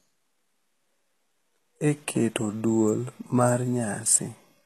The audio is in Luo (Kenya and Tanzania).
e keto dwol mar nyasi,